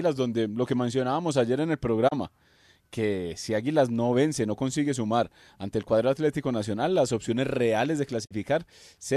donde lo que mencionábamos ayer en el programa, que si Águilas no vence, no consigue sumar ante el cuadro Atlético Nacional, las opciones reales de clasificar se